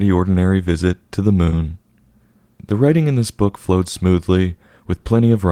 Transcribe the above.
ordinary visit to the moon. The writing in this book flowed smoothly, with plenty of